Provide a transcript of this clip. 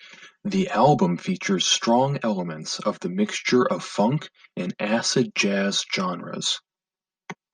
The album features strong elements of the mixture of funk and acid jazz genres.